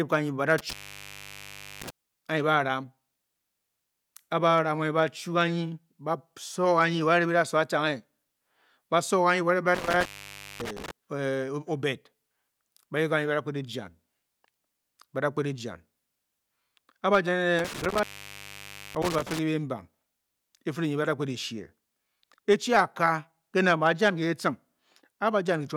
ganyine ba-da-chuu anyi ba a-ram. a a ba ram ganyi. ba chuu ganyi ba so ganyi wa erenge bi da so atcanghe ba so ganyi wa erenge ba obed. ba-yib vanyi. ba da kped eyan ba da-kped e-jan. a a ba-jan ene. kě bembam. e-firè nyi ba da kped e-shie. e-chi aka ke na. bě ba jan ke etcing. e ba ja-an